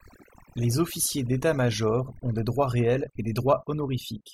Les officiers d’état-major ont des droits réels et des droits honorifiques.